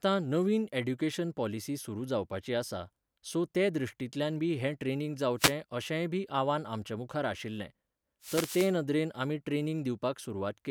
आतां नवीन education policy सुरू जावपाची आसा, सो ते दृश्टींल्यानबी हें ट्रेनिंग जावचें अशेंयबी आव्हान आमच्यामुखार आशिल्लें. तर ते नदरेन आमी ट्रेनिंग दिवपाक सुरवात